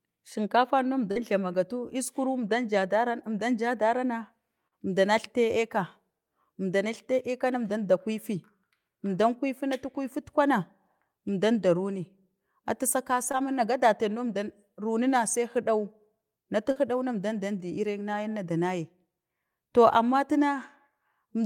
sinkafan no əmdam jlamagatu əskur əmdan ga daya əmda ja darana, amdanik tera weka, əmdajla tatu weka nun əmdan da kaifi əmdan kuifi za atu kuifit kwana, əmdan da runi, atu sa kasammuna ga datan, no əmda runi na sai atu hiɗawu, na tu hiduwu na se əmda dan di irek na yan na da naya to amma tina